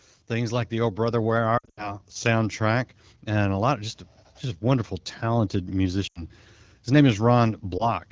things like the "Oh Brother, Where Art Thou" soundtrack, and a lot of just just wonderful, talented musician. His name is Ron Block,